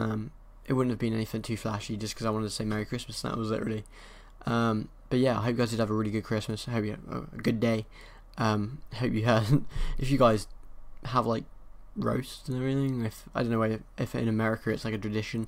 Um, it wouldn't have been anything too flashy just because I wanted to say Merry Christmas. That was it really. Um, but yeah, I hope you guys did have a really good Christmas. I hope you had a good day. Um, hope you heard. if you guys have like roasts and everything, if I don't know if, if in America it's like a tradition.